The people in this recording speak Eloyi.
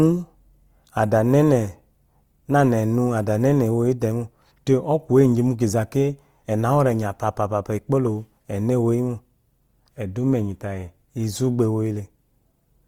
adanene nana enu adanene emoyidemo te ɔkuwu egyi mu kizo a keyi enu amorenya papapa ekpolowu enu emoyimo eduma enyi tayi uzi gba ewoyile